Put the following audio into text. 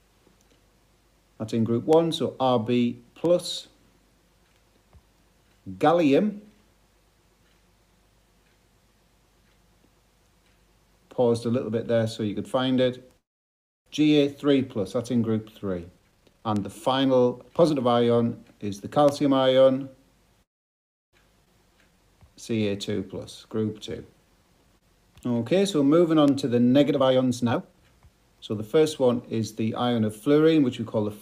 that's in group one, so Rb+. plus. Gallium, paused a little bit there so you could find it, Ga3+, plus. that's in group three and the final positive ion is the calcium ion, Ca2+, plus, group 2. Okay, so moving on to the negative ions now. So the first one is the ion of fluorine, which we call the